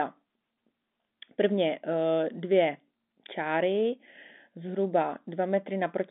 prvně eh, dvě čáry, zhruba dva metry naproti